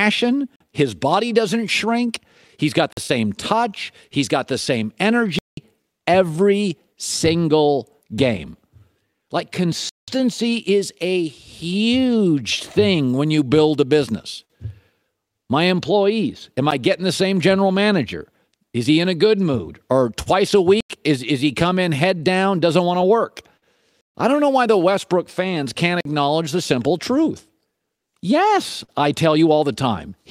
passion. His body doesn't shrink. He's got the same touch, he's got the same energy every single game. Like consistency is a huge thing when you build a business. My employees, am I getting the same general manager? Is he in a good mood? Or twice a week, is, is he come in head down, doesn't want to work? I don't know why the Westbrook fans can't acknowledge the simple truth. Yes, I tell you all the time,